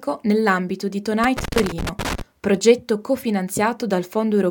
nell'ambito di Tonight Torino, progetto cofinanziato dal Fondo